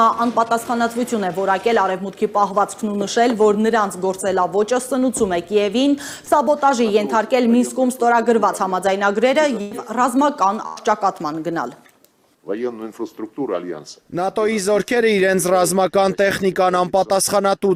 անպատասխանատվություն է որակել արևմուտքի պահվածքն ու նշել, որ նրանց գործելավոճը սնուցում է Կիևին, սաբոտաժի ենթարկել Մինսկում ստորագրված համաձայնագրերը եւ ռազմական արճակատման գնալ военную инфраструктуру альянса. ՆԱՏՕ-ի զորքերը իրենց ռազմական տեխնիկան անպատասխանատու